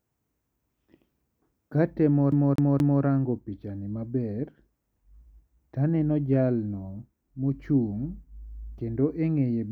Katemo rango pichani maber to aneno jalno ma ochung', kendo e ng'eye